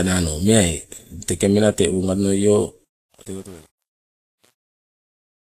naano meai, teke mela tewonga onolitowai. Teng mudekinanis